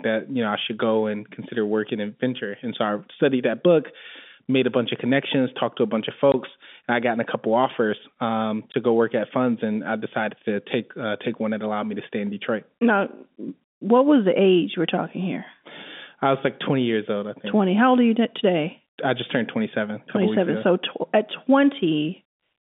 that you know I should go and consider working in venture. And so I studied that book made a bunch of connections, talked to a bunch of folks, and I gotten a couple offers um, to go work at funds, and I decided to take uh, take one that allowed me to stay in Detroit. Now, what was the age we're talking here? I was like 20 years old, I think. 20. How old are you today? I just turned 27. 27. So at 20,